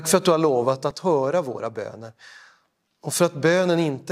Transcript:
för att du har lovat att höra våra böner och för att bönen inte